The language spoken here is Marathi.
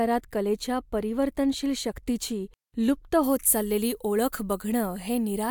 कलेच्या परिवर्तनशील शक्तीची लुप्त होत चाललेली ओळख बघणं हे निराश